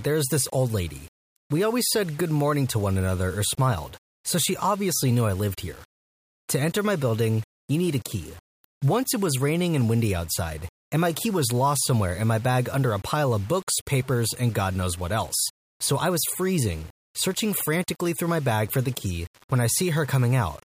there's this old lady. We always said good morning to one another or smiled so she obviously knew I lived here. To enter my building, you need a key. Once it was raining and windy outside, and my key was lost somewhere in my bag under a pile of books, papers, and God knows what else. So I was freezing, searching frantically through my bag for the key when I see her coming out.